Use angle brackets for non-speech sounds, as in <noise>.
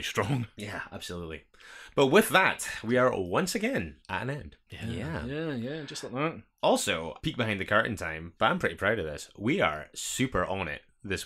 strong. <laughs> Yeah, absolutely. But with that, we are once again at an end. Yeah, yeah, yeah, yeah just like that. Also, peek behind the curtain time, but I'm pretty proud of this. We are super on it this